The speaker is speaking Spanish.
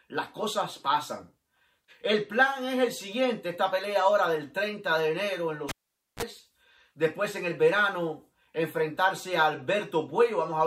las cosas pasan. El plan es el siguiente, esta pelea ahora del 30 de enero en Los Ángeles, después en el verano enfrentarse a Alberto Puello, vamos a